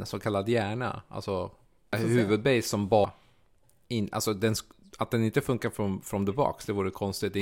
så kallad hjärna, alltså här huvudbase som bara... In, alltså den, att den inte funkar från from the box, det vore konstigt. Det är